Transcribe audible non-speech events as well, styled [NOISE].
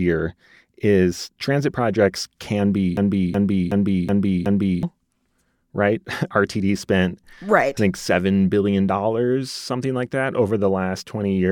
here is transit projects can be right? [LAUGHS] RTD spent right. I think 7 billion dollars, something like that over the last 20